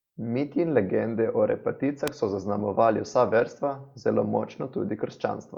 Miti in legende o repaticah so zaznamovali vsa verstva, zelo močno tudi krščanstvo.